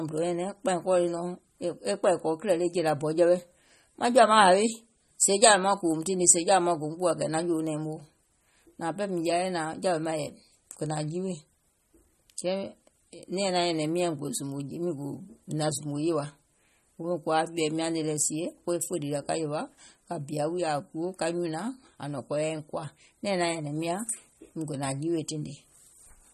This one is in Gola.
mùŋ do nyɛ̀nɛ̀ŋ, kpɛ̀ɛ̀ŋ kɔɔ le nɔŋ, e kpɛ̀ɛ̀ŋ kɔ̀ɔ̀ kìlɛ̀ le e jèlȧ bɔ jɛwɛ, maŋ jɔ̀ȧ maŋ hawe, sèè jȧwè maŋ kùwòùm tiŋ nii sèè jȧwè maŋ gòum kùwȧ è naŋ jòò nɛ̀ɛ̀ŋ moo. Nȧȧŋ pɛɛ jaa yɛi nȧaŋ jȧwè maŋ yȧìm, gò nȧaŋ jiwiè, kɛɛ nɛ̀ɛŋ naŋ nyɛ̀nɛ̀ŋ miȧŋ gò zùmò jì mìŋ naŋ zùmò yèwa, fòfoo mìŋ kuwa aŋ jìɛ̀im nyȧŋ nìì lɛ sie fòì nìlìɔ ka yèwȧ ka bìȧ wùìyè wèè aŋ guò ka nyùnȧŋ ȧŋ kɔɔyɛ ain koȧ, e nɛ̀ɛŋ naŋ nyɛ̀nɛŋ miȧŋ gò nȧaŋ jiwièɛ tiŋ nii.